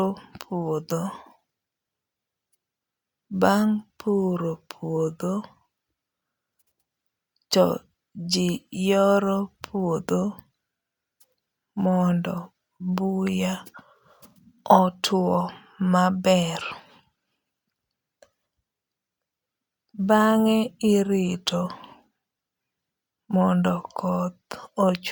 puodho. Bang' puro puodho to ji yoro puodho mondo buya otuo maber. Bang'e irito mondo koth ochwe